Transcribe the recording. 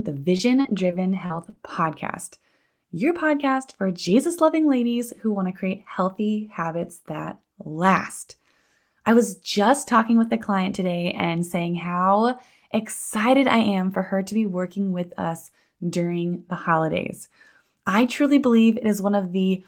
the Vision Driven Health Podcast, your podcast for Jesus loving ladies who want to create healthy habits that last. I was just talking with a client today and saying how excited I am for her to be working with us during the holidays. I truly believe it is one of the